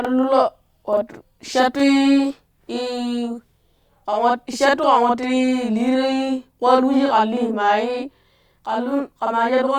lu lo̱ wattu shattni i-i shattu ƙen wattu lii tuƙu ar wuji ƙen lii. Maii kan lunn kama shadƙi